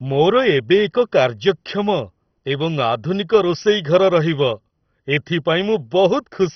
ମୋର ଏବେ ଏକ କାର୍ଯ୍ୟକ୍ଷମ ଏବଂ ଆଧୁନିକ ରୋଷେଇ ଘର ରହିବ, ଏଥିପାଇଁ ମୁଁ ବହୁତ ଖୁସି।